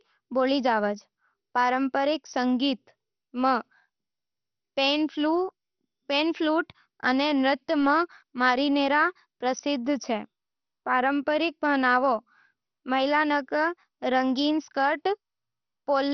बोले जावे। पारंपरिक संगीत में पैन फ्लूट अने नृत्य में मारिनेरा प्रसिद्ध छे। पारंपरिक पहनावा में महिलाओं रो रंगीन स्कर्ट